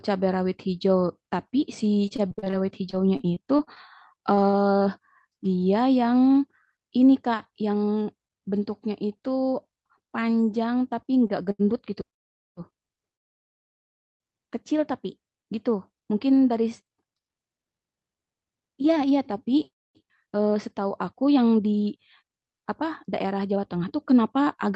cabai rawit hijau, tapi si cabai rawit hijaunya itu eh dia yang ini, Kak, yang bentuknya itu panjang tapi nggak gendut gitu. Kecil tapi gitu. Mungkin dari Iya, iya, tapi eh, setahu aku yang di apa daerah Jawa Tengah tuh kenapa agak